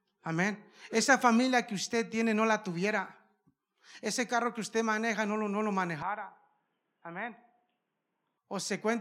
Amén. Esa familia que usted tiene no la tuviera. Ese carro que usted maneja no lo, no lo manejara. Amén se encuentra